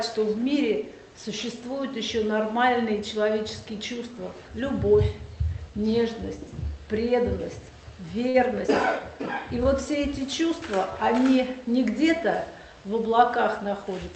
что в мире – существуют еще нормальные человеческие чувства. Любовь, нежность, преданность, верность. И вот все эти чувства, они не где-то в облаках находятся,